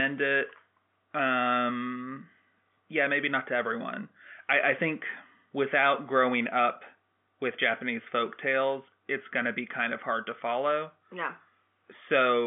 it. Um, yeah, maybe not to everyone. I, I think without growing up with Japanese folk tales, it's going to be kind of hard to follow. Yeah. So,